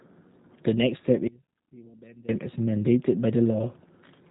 the next step is them as mandated by the law